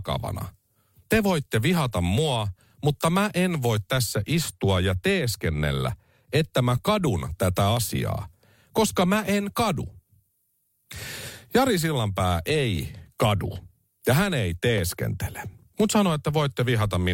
vakavana. Te voitte vihata mua, mutta mä en voi tässä istua ja teeskennellä, että mä kadun tätä asiaa, koska mä en kadu. Jari Sillanpää ei kadu ja hän ei teeskentele. Mutta sanoi, että voitte vihata